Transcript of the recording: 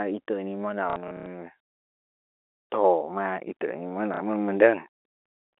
itə’ə na mwanamɨn to maya itə’ə ni mwanamɨn mɨndən